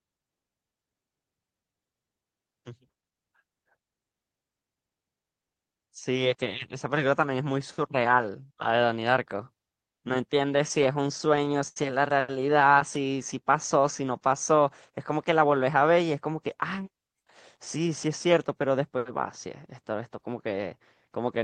Ujú. Sí, es que esa película también es muy surreal, la de Donnie Darko. No entiendes si es un sueño, si es la realidad, si, si pasó, si no pasó. Es como que la volvés a ver y es como que, ah, sí, sí es cierto, pero después va, sí, esto, esto como que, como que